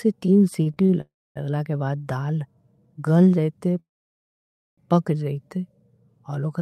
से तीन सीटी लगावेजीच्छाए के बाद डाल गल। जाएच्छाए पक जाएच्छाए उकरा